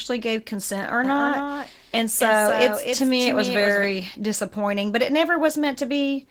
gave consent or not. And so it's to me, it was very disappointing, but it never was meant to be